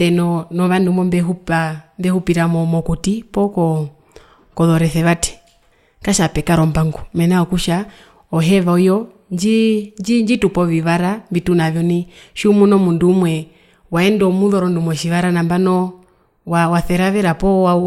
noo novandu mba mbehupaa mbehupira mo mo mokuti poo kozoresevate katja pekara ombangu mena rokutja oheva oyo ondjitupa ovivara mbitunavyo nai tjiumuna omundu umwe waenda omuzorondu motjivara nambano waseravera poo